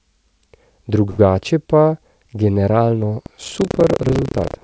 Drugače pa generalno super rezultat.